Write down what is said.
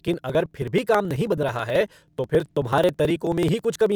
अगर फिर भी काम नहीं बन रहा है, तो फिर तुम्हारे तरीकों में ही कुछ कमी